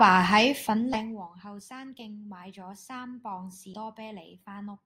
爸喺粉嶺皇后山徑買左三磅士多啤梨返屋